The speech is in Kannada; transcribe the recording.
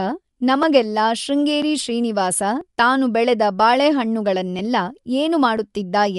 ನಮಗೆಲ್ಲಾ ಶೃಂಗೇರಿ ಶ್ರೀನಿವಾಸ ತಾನು ಬೆಳೆದ ಬಾಳೆಹಣ್ಣುಗಳನ್ನೆಲ್ಲಾ ಏನು ಮಾಡುತ್ತಿದ್ದ